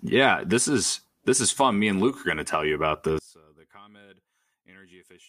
Yeah, this is this is fun. Me and Luke are going to tell you about this. Uh, the ComEd energy efficiency